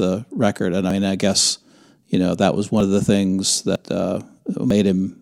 the record. And I mean, I guess you know that was one of the things that uh, made him